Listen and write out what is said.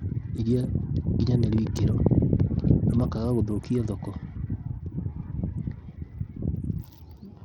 irĩa nginyanĩru ikĩro na makaaga gũthũkia thoko.